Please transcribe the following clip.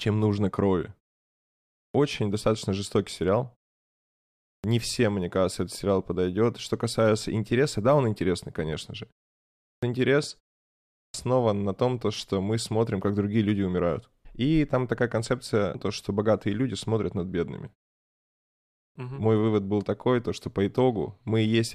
чем нужно крови. очень достаточно жестокий сериал не всем, мне кажется, этот сериал подойдет. Что касается интереса, да, он интересный, конечно же, интерес основан на том, то, что мы смотрим, как другие люди умирают. И там такая концепция, то, что богатые люди смотрят над бедными. угу. мой вывод был такой, то, что по итогу мы и есть